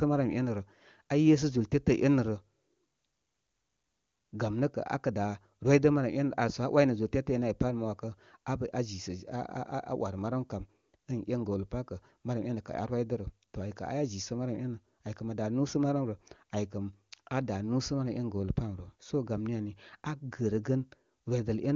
marəm énə rə, gite sə zúltétə énə rə. Gumtə yə akə dá rwidə marəm enə arso aa ‘way nə zúlte tə enə áy pat rə ma ‘wakə abə, aa zisəzin aa-aa ‘war marəm ən éngawlə pa kə marəm énə kə aa rwidə rə. To aykə ay aa zisə marəm enə. Aykə ma dá núsə ma rəm rə. Aykə aa dá nusə marəm énə gawlə pam nə. So gam ni ani aa gərəgən ruidəl